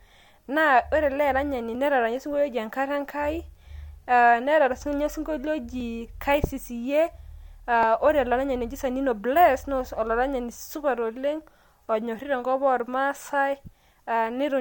. na ore ele aranyani netaranya osinkolio oji Enkata Enkai aa nerany sininye osinkolio oji Kaisis Iyie aa ore olaranyani oji Sanino Bless ,olaranyani supat oleng, onyorri tenkop oormaasae , a